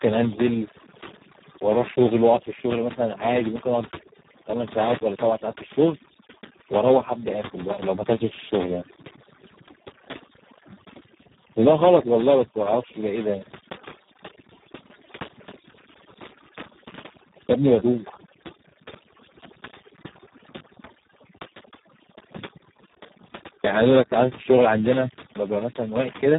انزل واروح شغل واقعد في الشغل مثلا عادي ممكن اقعد 8 ساعات ولا 7 ساعات في الشغل واروح ابدا اكل بقى لو ما اكلتش في الشغل يعني بس ده غلط والله بس ما اعرفش ده ايه ده يعني. يا ابني بدوخ يعني عايز اقول لك ساعات في الشغل عندنا ببقى مثلا واقف كده